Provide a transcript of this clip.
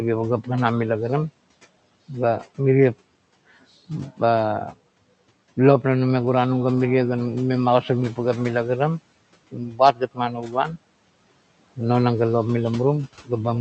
mirie pagap ganam mila kiram ga mirie "ha" lop lnume guranung ga mrie la mime magosarming pagap mila kiran, buat gat manauluan nonang ga lop mila murum ga